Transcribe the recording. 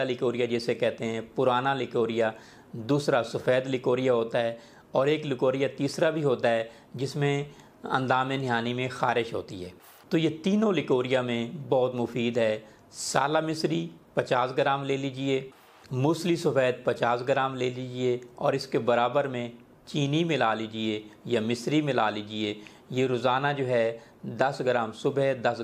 leucorrhoea जिसे कहते हैं पुराना लिकोरिया दूसरा सफ़ेद लिकोरिया होता है और एक लिकोरिया तीसरा भी होता है जिसमें अंदाम नहानी में ख़ारिश होती है तो ये तीनों लिकोरिया में बहुत मुफीद है साला मिश्री 50 ग्राम ले लीजिए मूसली सफ़ेद 50 ग्राम ले लीजिए और इसके बराबर में चीनी मिला लीजिए या मिश्री मिला लीजिए ये रोज़ाना जो है 10 ग्राम सुबह 10